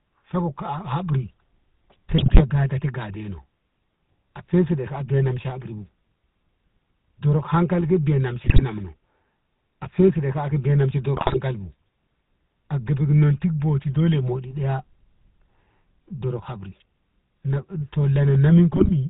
sabog ka habri gade to gade no a fesiɗe a weshi habri bu hankali ke biya nemshe to nem no a fesine ke ka wena hankali bu a gabai non boti dole moɗi daya drok habri to lalan emkom i